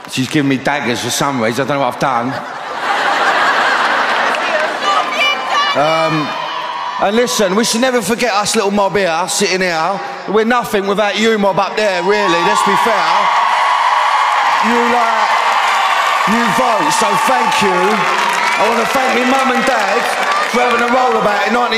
She's giving me daggers for some reason. I don't know what I've done. Um, and listen, we should never forget us little mob here, sitting here. We're nothing without you mob up there, really, let's be fair. You like, you vote, so thank you. I want to thank my mum and dad for having a rollabout in